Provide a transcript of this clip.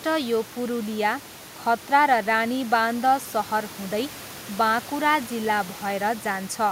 यो पुरुलिया, खत्रा र रानीबान्ध सहर हुँदै बाँकुरा जिल्ला भएर जान्छ।